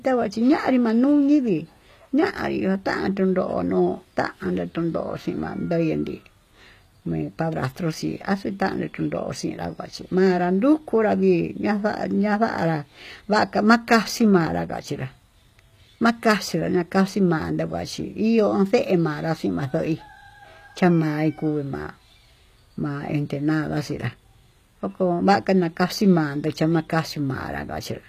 ñachí ñanrí vanuni vii, ñanrí vatan tuu nonó tanda tuu noxhi ma'a ndoyodi nii madrasto xhi'á axuu tanduu tuu noxii ndavaxhi ma'a nandukunrá vii ñaxa ñaxanrá manrá maxii ñanrá nagua chiká makaxi makaxi yandé ngua xhi ihó nunxhé manrá xii maxo'í, cha'a maikuma ma'a inchena'a naxinrá okon maka nakaxhii ma'a achamakaxii manrá xii.